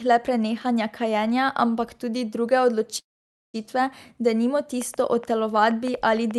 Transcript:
le prenehanja kajenja, ampak tudi druge odločitve, denimo tisto o telovadbi ali dieti.